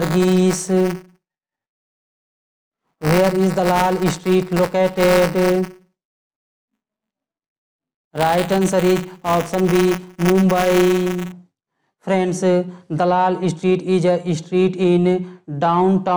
Nargis. Where is the Lal Street located? right answer is option b mumbai friends dalal street is a street in downtown